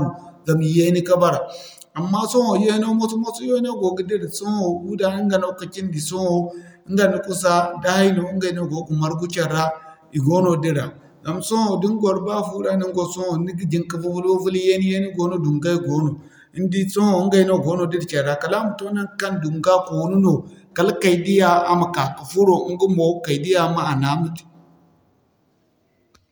zama yeeni ka bara. Amma sohõ yeeno moso-moso yeeno go ga dira sohõ wuda ŋga nda kusa da wuda, ɲgay no go ga margu car'ra, i goono dira. Zama sohõ da ni gwaro ba fuu ra no ni gwaro sohõ ni jin fufule yeeni-yeeni goono dunŋgay goono. Ni di sohõ ɲgay no goono dira car'ra, kala a ma koy toh naŋkaŋ duŋga koonu no kala kaydiya a ma ka'ka furo ɲga mo kaydiya ma'ana ma tun.